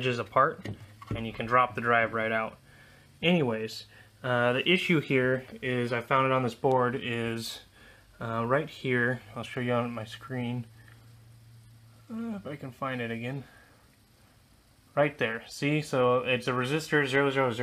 edges apart, and you can drop the drive right out. Anyways, uh, the issue here is, I found it on this board, is uh, right here, I'll show you on my screen, if I can find it again. Right there. See? So it's a resistor 000,